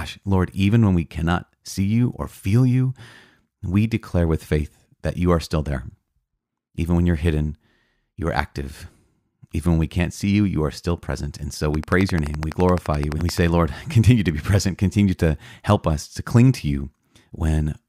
gosh, Lord, even when we cannot see you or feel you, we declare with faith that you are still there. Even when you're hidden, you are active. Even when we can't see you, you are still present. And so we praise your name, we glorify you, and we say, Lord, continue to be present, continue to help us to cling to you when